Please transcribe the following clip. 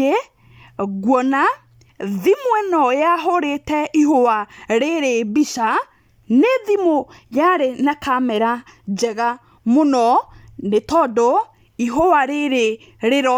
ngũona thimũ ĩno yahũrĩte ihũa rĩrĩ mbica níĩthimũ yarĩ na kamera njega mũno nĩ tondũ ihua rĩrĩ